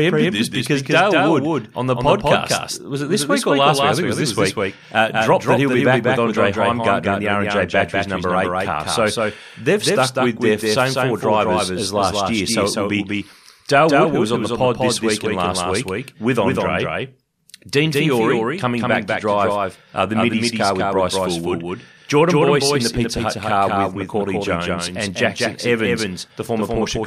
have preempted this because Dale Wood on the podcast, was it this week or last week? I think it was this week, uh, dropped that he'll be back with Andre Heimgartner in the R&J Batteries number eight car. So they've stuck with their same four drivers as last year. So it will be Dale Wood, who was on the pod this week and last week with Andre, Dean Fiore coming back to drive uh, the Middy's car with Bryce Fullwood, Jordan Boys in the Pizza Hut car with Macauley Jones and Jackson Evans, the former Porsche